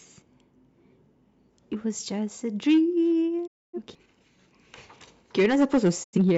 it was just a dream okay we're not supposed to sing here